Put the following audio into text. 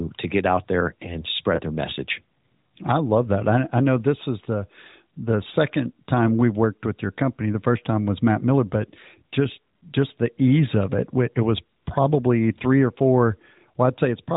to get out there and spread their message. I love that. I, I know this is the, the second time we've worked with your company. The first time was Matt Miller, but just just the ease of it. It was probably three or four. Well, I'd say it's